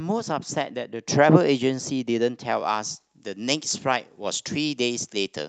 most upset that the travel agency didn't tell us the next flight was three days later